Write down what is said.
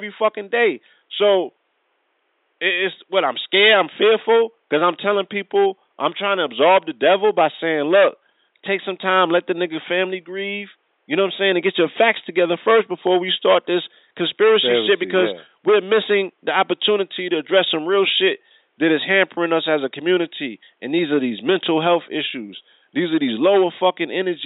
fucking day. So it's what I'm scared. I'm fearful because I'm telling people I'm trying to absorb the devil by saying, look, take some time, let the nigga family grieve. You know what I'm saying? And get your facts together first before we start this conspiracy, conspiracy shit because yeah. we're missing the opportunity to address some real shit that is hampering us as a community. And these are these mental health issues. These are these lower fucking energies